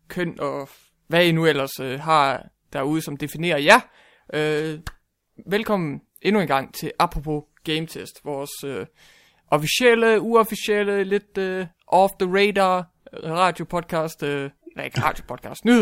køn og hvad I nu ellers øh, har derude, som definerer jer. Øh, velkommen endnu en gang til Apropos Game Test, vores øh, officielle, uofficielle, lidt øh, off the radar radiopodcast, øh, nej ikke radiopodcast,